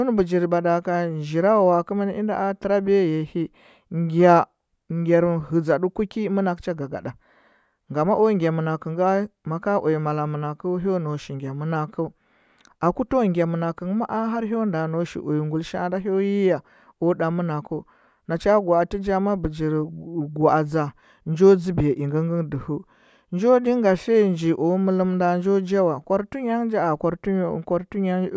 Tun bijir bada ka jwawawaa kɚmon inda a trabiya yahi ngya ngyar hɚdzade kuki mɚnakɚcha gagaɗa ngama o ngya mɚnakɚnga maka uya mala mɚnakɚu hyo nau shilngya mɚnakɚu aku to nayo mɚno kɚngɚ ma’a har hyo nda nau shil uya ngulishaa nda hyo yiya o ɗa mɚnakɚu nacha gwatɚja ma byir gwaadza njo dzɚbiya ingɚngɚ dɚhɚu nja dinga fe nji o mɚlɚmnɚa njo jawar kwar tunyang ja a kwartuny kwar tunyangɚ